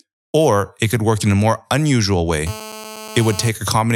Or it could work in a more unusual way, it would take a combination